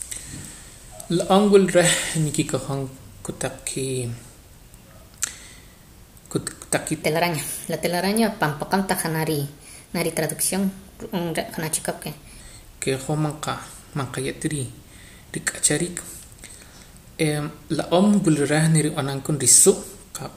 La om wula reh nkikojom kotaq kii kotaq kitelaraña la telaraña pan poqom tah janaj rii ritraducción ru'uum re' junaj chikop ke ke hoj man qa man qaye'ta rik'achariik eh la om wila reh nrib'anam koon risuuq'